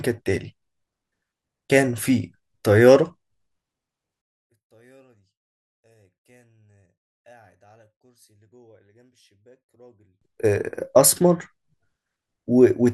كالتالي كان في طيارة الطيارة دي آه، كان آه، قاعد على الكرسي اللي جوه اللي جنب الشباك راجل آه، أسمر و-